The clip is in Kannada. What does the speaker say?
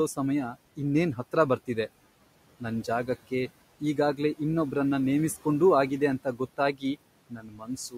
ಸಮಯ ಇನ್ನೇನ್ ಹತ್ರ ಬರ್ತಿದೆ.. ನನ್ ಜಾಗಕ್ಕೆ ಈಗಾಗ್ಲೇ ಇನ್ನೊಬ್ರನ್ನ ನೇಮಿಸ್ಕೊಂಡೂ ಆಗಿದೆ ಅಂತ ಗೊತ್ತಾಗಿ ನನ್ ಮನ್ಸು,